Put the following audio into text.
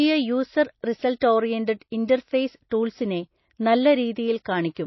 User result oriented interface ടൂൾസിനെ നല്ല രീതിയിൽ കാണിക്കും.